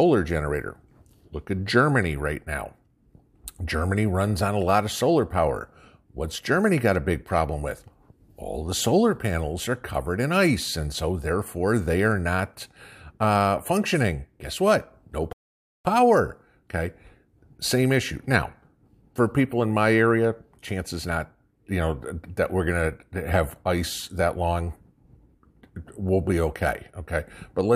solar generator. Look at Germany right now. Germany runs on a lot of solar power. What's Germany got a big problem with? All the solar panels are covered in ice, and so therefore they are not uh, functioning. Guess what? No power. Okay. Same issue. Now, for people in my area, chances not you know, that we're going to have ice that long, we'll be okay. Okay. But let's